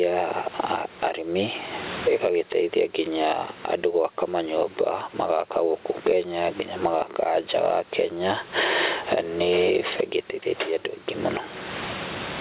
arĩmi, ĩgagĩteithia nginya andũ gwaka manyũmba, magaka gũkũ Kenya nginya magaka nja wa Kenya, nĩ bengi ĩteithĩtie andũ aingĩ mũno.